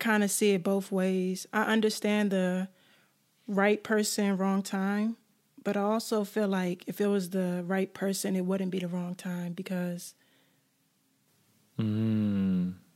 kind of see it both ways. I understand the right person, wrong time, but I also feel like if it was the right person, it wouldn't be the wrong time because, mm.